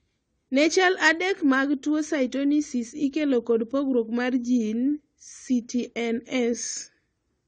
ne chal adek mag tuo cystonisis ikelo kod pogruok mar jin CTNS